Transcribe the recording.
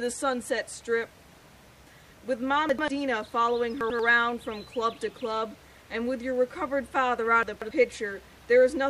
the Sunset Strip, with Mama Dina following her around from club to club, and with your recovered father out of the picture, there is